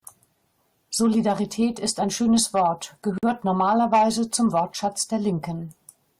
Solidarität ist ein schönes Wortgehört normalerweise zum Wortschatz der Linken.